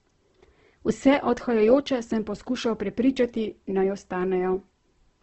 Vse odhajajoče sem poskušal prepričati, naj ostanejo.